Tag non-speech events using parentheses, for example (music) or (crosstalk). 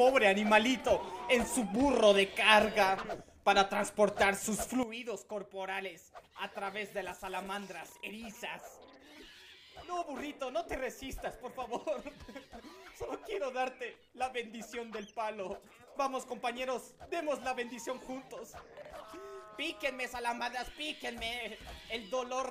pobre animalito en su burro de carga para transportar sus fluidos corporales a través de las salamandras erizas no, burrito, no te resistas, por favor. (laughs) Solo quiero darte la bendición del palo. Vamos, compañeros, demos la bendición juntos. Píquenme, salamandras, píquenme. El dolor